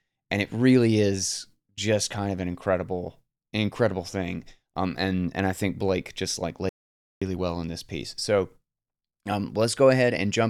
And it really is just kind of an incredible incredible thing. Um, and and I think Blake just like lays really well in this piece. So um, let's go ahead and jump